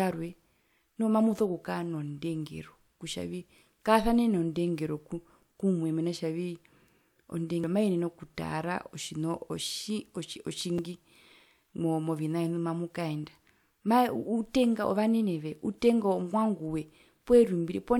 tjarwe noho mamuso kukaa nondengero kutjavii kaasanee nondengero kumwe mena rokutjavii ondengero maiyenene okutaara otjina otjii otjingi movina vyenu mumamukaenda, maa uuu utenga ovaneneve utenga ovanguve poo rumbire poo